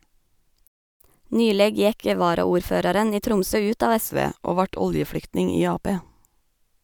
Nyleg gjekk varaordføraren i Tromsø ut av SV og vart oljeflyktning i Ap.